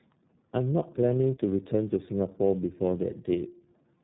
I'm not planning to return to Singapore before that date